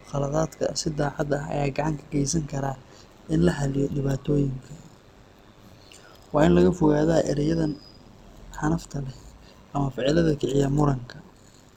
khaladaadka si daacad ah ayaa gacan ka geysan kara in la xalliyo dhibaatooyinka. Waa in laga fogaadaa ereyada xanafta leh ama ficilada kiciya muranka,